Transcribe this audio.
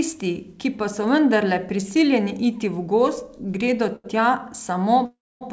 Tisti, ki pa so vendarle prisiljeni iti v gozd, gredo tja samo